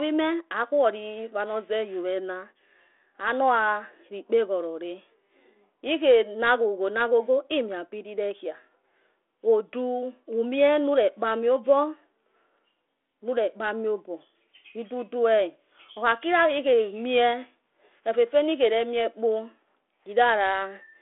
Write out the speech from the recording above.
me akuoua anoze yowena. anoya. re ekpeholor re. ikhena. geogho na guo guo imia biriwokiawo odu umie nurekpamo obo idudue. okhakilawi khomie efe efe nikhoremia